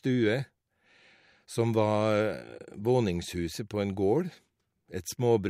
stue som var våningshuset på en gård, et småbruk.